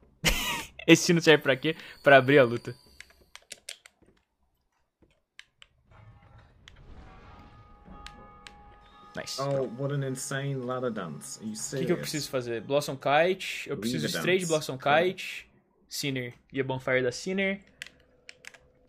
Esse sino serve pra quê? Pra abrir a luta. Nice. Oh, what an insane ladder dance. O que, que, eu preciso fazer? Blossom Kite. Eu preciso de três de Blossom Kite. Sinner e a Bonfire da Sinner.